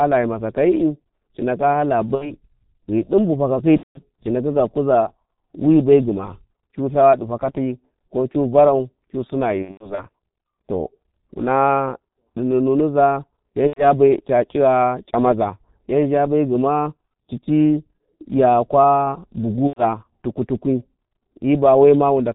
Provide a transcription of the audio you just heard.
hala ghi masakayi'i, ci ndaka hala be ghi din bu fakakhi ci ndaka ga kuza wi be gma, cu itha di fakati ko cu varau cu sinaghi zuza, wuna di nunnuni naza yan be ca c'igha c'amaza yan zha be gma cici ya kwa buguza tukwi tukwi, hi ba wema wu